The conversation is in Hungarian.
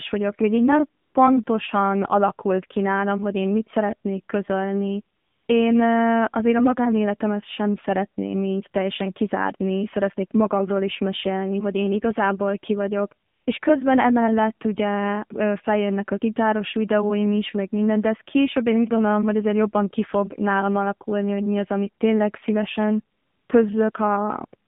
vagyok, még így nem pontosan alakult ki nálam, hogy én mit szeretnék közölni, én azért a magánéletemet sem szeretném így teljesen kizárni, szeretnék magamról is mesélni, hogy én igazából ki vagyok. És közben emellett ugye feljönnek a gitáros videóim is, meg minden, de ez később én úgy gondolom, hogy ezért jobban ki fog nálam alakulni, hogy mi az, amit tényleg szívesen közlök a,